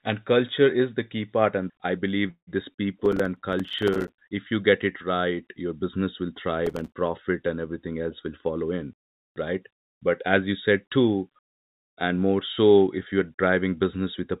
and culture is the key part and i believe this people and culture if you get it right your business will thrive and profit and everything else will follow in right but as you said too and more so if you're driving business with a